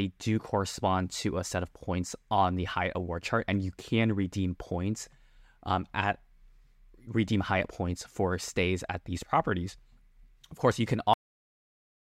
do correspond to a set of points on the Hyatt award chart, and you can redeem points um, at redeem Hyatt points for stays at these properties. Of course, you can cash